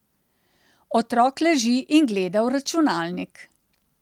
Otrok leži in gleda v računalnik.